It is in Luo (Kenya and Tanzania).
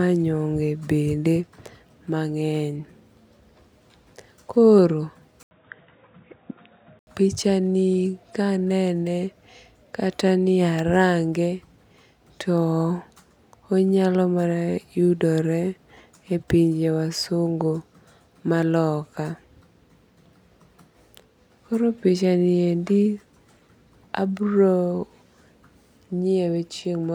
manyonge bende mang'eny. Koro picha ni kanene kata ni arange to onyalo mana yudore e pinje wasungu maloka. Koro picha niendi abiro nyiewe chieng'